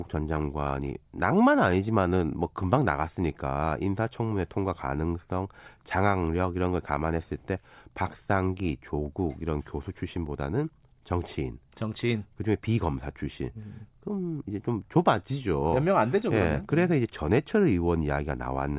전 장관이 낭만 아니지만은 뭐 금방 나갔으니까 인사청문회 통과 가능성 장악력 이런 걸 감안했을 때 박상기 조국 이런 교수 출신보다는 정치인 정치인 그중에 비검사 출신 음. 그럼 이제 좀 좁아지죠 몇 명 안 되죠 예, 그래서 이제 전해철 의원 이야기가 나왔는데